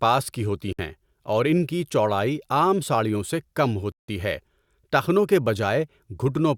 کپاس کی ہوتی ہیں اور ان کی چوڑائی عام ساڑیوں سے کم ہوتی ہے، ٹخنوں کے بجائے گھٹنوں